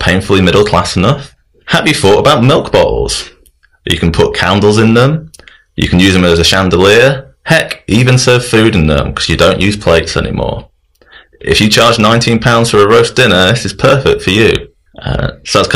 painfully middle class enough have you thought about milk bottles you can put candles in them you can use them as a chandelier Heck, even serve food in them because you don't use plates anymore. If you charge £19 for a roast dinner, this is perfect for you. Uh, so that's